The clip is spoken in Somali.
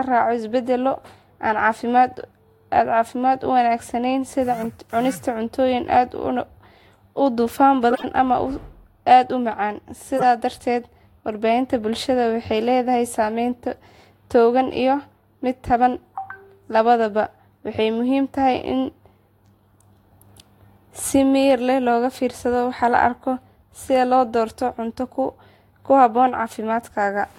raaco isbeddello aan caafimaad u wanaagsaneyn sida cunista cuntooyin aad u dufan badan ama aad u macaan. Sidaas darteed warbaahinta bulshada waxay leedahay saameyn togan iyo mid taban labadaba, waxayna muhiim tahay in si miyir leh looga fiirsado waxa la arko si loo doorto cunto ku habboon caafimaadkaaga.